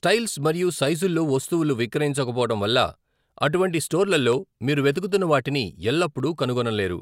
Styles మరియు సైజుల్లో వస్తువులు విక్రయించకపోవడం వల్ల అటువంటి స్టోర్లలో మీరు వెతుకుతున్న వాటిని ఎల్లప్పుడూ కనుగొనలేరు.